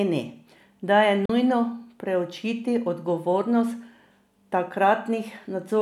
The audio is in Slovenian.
meni, da je nujno preučiti odgovornost takratnih